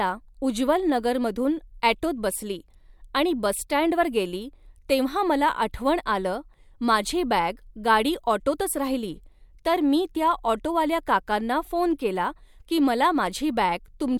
उज्वल नगरमधून ॲटोत बसली आणि बसस्टँडवर गेली तेव्हा मला आठवण आलं माझी बॅग गाडी ऑटोतच राहिली तर मी त्या ऑटोवाल्या काकांना फोन केला की मला माझी बॅग तुमच्या